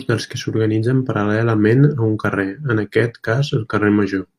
dels que s'organitzen paral·lelament a un carrer, en aquest cas el carrer Major.